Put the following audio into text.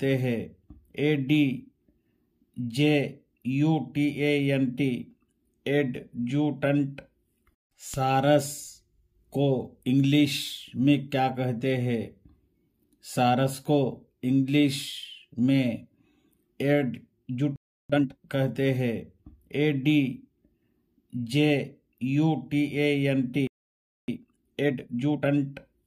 हैं A D J U T N T adjutant सारस को इंग्लिश में क्या कहते हैं सारस को इंग्लिश में एडजुटंट कहते हैं A D J U T N T एडजूटंट